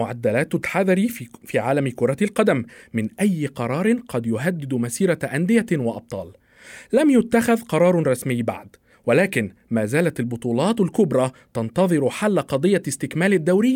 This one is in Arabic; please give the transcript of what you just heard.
معدلات الحذر في في عالم كره القدم من اي قرار قد يهدد مسيره انديه وابطال. لم يتخذ قرار رسمي بعد، ولكن ما زالت البطولات الكبرى تنتظر حل قضيه استكمال الدوري